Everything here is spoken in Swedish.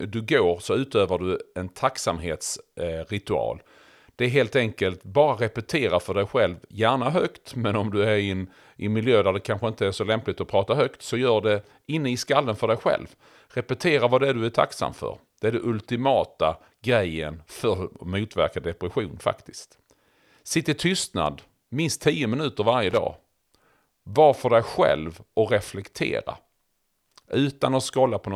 du går så utövar du en tacksamhetsritual. Det är helt enkelt bara repetera för dig själv, gärna högt, men om du är i en, i en miljö där det kanske inte är så lämpligt att prata högt, så gör det inne i skallen för dig själv. Repetera vad det är du är tacksam för. Det är det ultimata grejen för att motverka depression faktiskt. Sitt i tystnad minst 10 minuter varje dag. Var för dig själv och reflektera. Utan att skrolla på någon